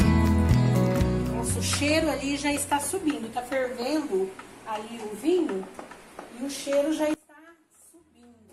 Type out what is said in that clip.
ali já está subindo, está fervendo ali o vinho e o cheiro já está subindo.